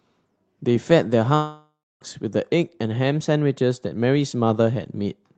they fed their hungry stomachs with the egg and ham sandwiches that Mary's mother had made